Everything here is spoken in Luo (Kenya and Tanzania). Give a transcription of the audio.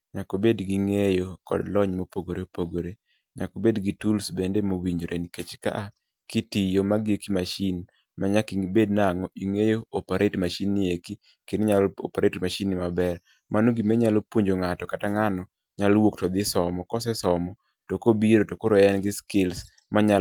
nyaka obed gi ng'eyo kod lony mopogore opogore. Nyaka obed gi tools bende ma owinjore nikech ka a kitiyo magi eki machine ma nyaka ibed nang'o ing'eyo operate machine ni eki kendo inyalo operate machine ni maber. Mano gima inyalo puonjo ng'ato kata ng'ano nyalo wuok to dhi somo, kosesomo to kobiro to koro en gi skills manyalo